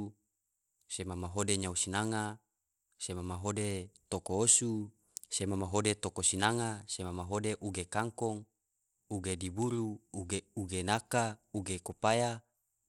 sema mahode nyao sinanga, sema mahode toko osu, sema mahode toko sinanga, sema mahode uge kangkon. g uge diburu, uge naka, uge kopaya,